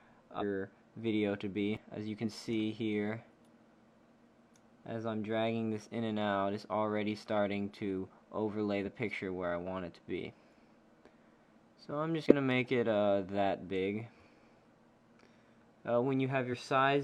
uh, how big you want your video to be as you can see here as I'm dragging this in and out it's already starting to overlay the picture where I want it to be so I'm just gonna make it uh, that big uh, when you have your size